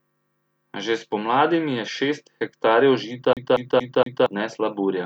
Že spomladi mi je šest hektarjev žita odnesla burja.